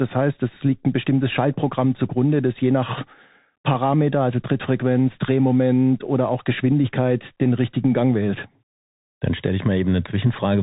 Das heißt, es liegt ein bestimmtes Schaltprogramm zugrunde, das je nach Parameter, also Trittfrequenz, Drehmoment oder auch Geschwindigkeit, den richtigen Gang wählt. Dann stelle ich mal eben eine Zwischenfrage,